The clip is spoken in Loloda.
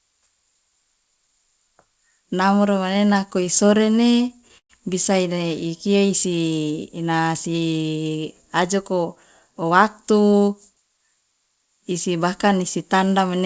namoro mane nako isorene bisa ikia isi inasi ajoko owaktu isi bahkan isi tanda manege